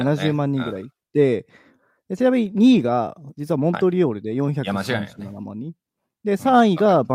ね、70万人ぐらいで、うん、ちなみに2位が、実はモントリオールで437万人、で、3位がバ